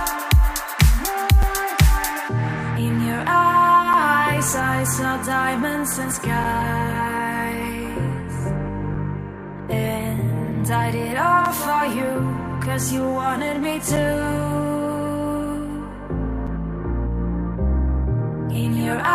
your eyes, I saw diamonds and skies And I did all for you Cause you wanted me to your